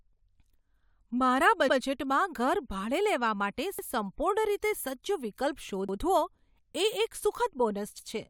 મારા બજેટમાં ઘર ભાડે લેવા માટે સંપૂર્ણ રીતે સજ્જ વિકલ્પ શોધવો, એ એક સુખદ બોનસ છે.